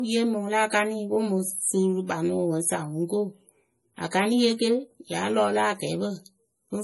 yeemɨ wɨ la akanɩ wɨ ŋ mɨ suu rɨ kpanʊ wɨ ŋ saŋ wɨŋ ko akaniye ke ya lɔɔlʊ akɛɛpǝ pɨŋ